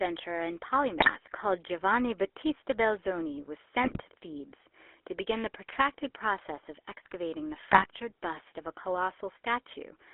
adventurer and polymath called Giovanni Battista Belzoni was sent to Thebes to begin the protracted process of excavating the fractured bust of a colossal statue